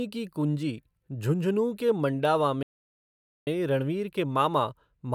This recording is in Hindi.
की कुंजी झुंझुनू के मंडावा में रणवीर के मामा